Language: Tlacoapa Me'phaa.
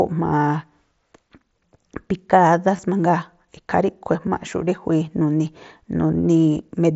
jma̱a pikádás mangaa, ikhaa ríꞌkhui̱ ejmaꞌxu̱ꞌ rí e̱jui̱i, nu̱ni̱, nu̱ni̱ meda